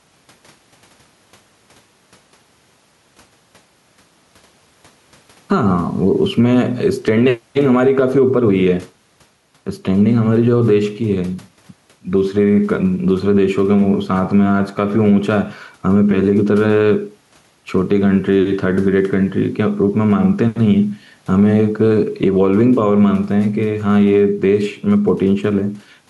हाँ वो उसमें स्टैंडिंग हमारी काफी ऊपर हुई है स्टैंडिंग हमारी जो देश की है दूसरे दूसरे देशों के मु- साथ में आज काफी ऊंचा है हमें पहले की तरह छोटी कंट्री थर्ड ग्रेड कंट्री के रूप में मानते नहीं हैं हमें एक इवॉल्विंग पावर मानते हैं कि हाँ ये देश में पोटेंशियल है